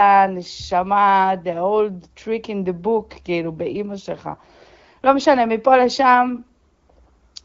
נשמה, the old trick in the book, כאילו, באימא שלך. לא משנה, מפה לשם.